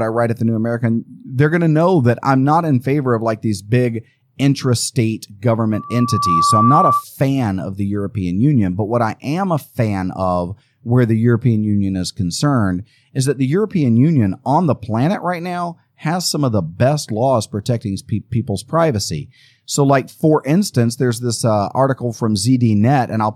I write at the New American, they're going to know that I'm not in favor of like these big intrastate government entities. So I'm not a fan of the European Union. But what I am a fan of, where the European Union is concerned, is that the European Union on the planet right now has some of the best laws protecting pe- people's privacy. So, like for instance, there's this uh, article from ZDNet, and I'll